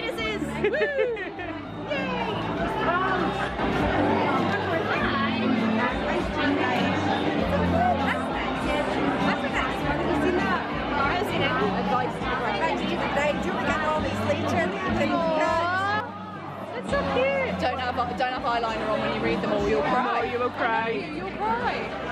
penises. eyeliner on when you read them all, you'll cry. you will cry. You, will cry.